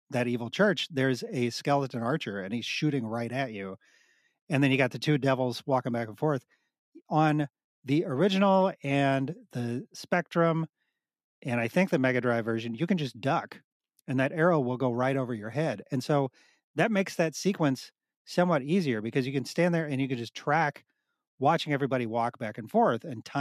that evil church, there's a skeleton archer and he's shooting right at you. And then you got the two devils walking back and forth. On the original and the Spectrum, and I think the Mega Drive version, you can just duck and that arrow will go right over your head. And so that makes that sequence somewhat easier because you can stand there and you can just track watching everybody walk back and forth and